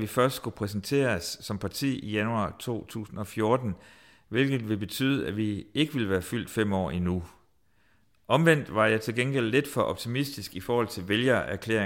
vi først skulle præsenteres som parti i januar 2014, hvilket vil betyde, at vi ikke ville være fyldt fem år endnu. Omvendt var jeg til gengæld lidt for optimistisk i forhold til vælgererklæringerne